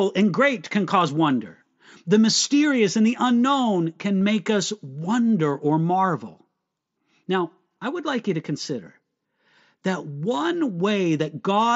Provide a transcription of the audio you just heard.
and great can cause wonder. The mysterious and the unknown can make us wonder or marvel. Now, I would like you to consider that one way that God